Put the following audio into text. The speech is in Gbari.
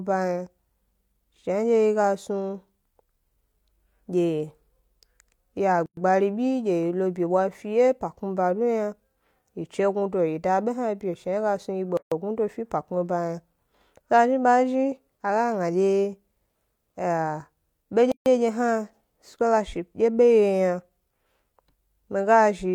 ba yna, shnadye yi ga snu ge yi agbribyi dye yi lo byebwa fi e pa kpmi 'ba du yna, yi chegnudo yi da be hna bye, shna yi ga snu yi gbe e gnudo fi e pa kpmi ba yna, a zhi ba zhi a ga gna dye eh bedye dye hna, skolashi dye be yio yna, mi ga zhi